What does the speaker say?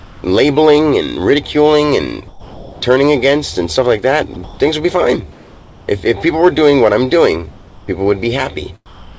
labeling and ridiculing and, and turning against and stuff like that, things would be fine. If, if people were doing what I'm doing, people would be happy.